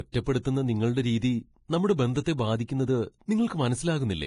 ഒറ്റപ്പെടുത്തുന്ന നിങ്ങളുടെ രീതി നമ്മുടെ ബന്ധത്തെ ബാധിക്കുന്നുത് നിങ്ങൾക്ക് മനസിലാകുന്നില്ലേ?